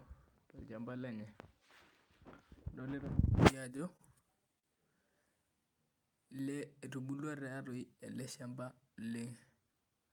tolchamba lenye. Adolita si ajo, etubulua tatoi ele shamba,